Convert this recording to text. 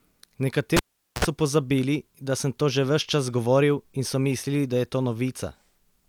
Nekateri so pozabili, da sem to že ves čas govoril, in so mislili, da je to novica!